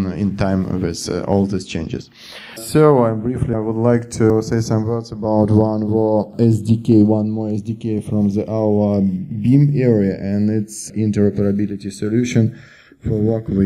in time with uh, all these changes so uh, briefly i would like to say some words about one more sdk one more sdk from the our BIM area and its interoperability solution for work with